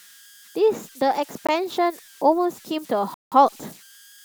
these expansion almost came to a halt